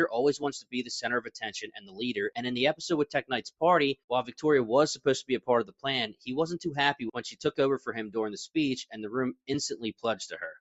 always wants to be the center of attention and the leader, and in the episode with Tek Knight's party, while Victoria was supposed to be a part of the plan, he wasn't too happy when she took over for him during the speech, and the room instantly pledged to her.